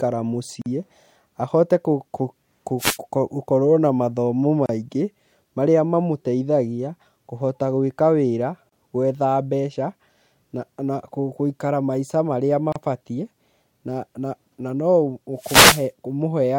mũciĩ, ahote gũkorwo na mathomo, maingĩ marĩa mamoteithagia kóhota gwĩka wĩra, gwitha mbeca, na gũikara maica marĩa mabatie, na no ũmoheaga